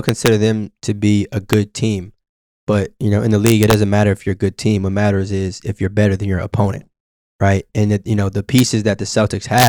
consider them to be a good team, but you know in the league it doesn't matter if you're a good team. What matters is if you're better than your opponent, right? And it, you know the pieces that the Celtics have,